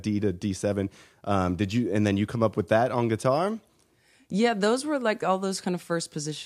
D to D seven. Um, did you and then you come up with that on guitar? Yeah, those were like all those kind of first position